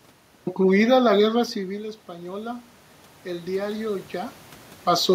Concluida la Guerra Civil Española, el diario "Ya" pasó